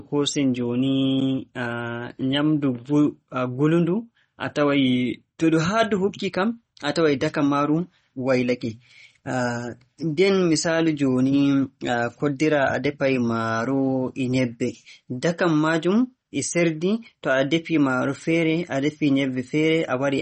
kosen jooni nyaamn- nyaamndu ngulundu, a taway -to ndu haa ndu hukkii kam a taway dakam maaru waylike. Nden misaalu jooni, koddiraa a defay maaru e nyebbe, dakam maajum e seerdi to a defii maaro feere a defii nyebbe feere a wari